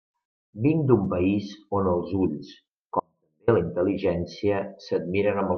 Vinc d'un país on els ulls, la intel·ligència, s'admiren amb